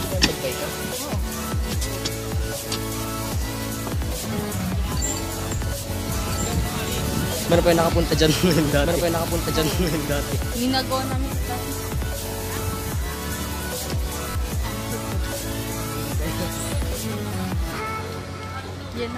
Magbay ka? Oo. Meron pa yung nakapunta dyan ngayon dati. Oo. Oh, ginagawa namin dati. Yan,